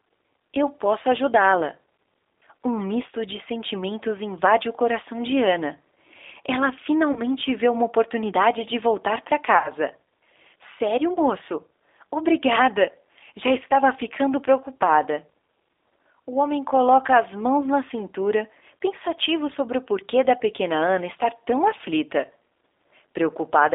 Eu posso ajudá-la. Um misto de sentimentos invade o coração de Ana. Ela finalmente vê uma oportunidade de voltar para casa. Sério, moço? Obrigada! Já estava ficando preocupada. O homem coloca as mãos na cintura, pensativo sobre o porquê da pequena Ana estar tão aflita. Preocupada